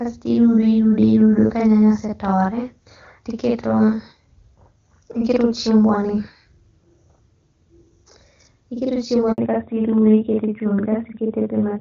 kasto irudo irudo ka nyanya osetore tiketo iketo chiembwani iketo chiembwani kasto irude kasto ikete e chumbi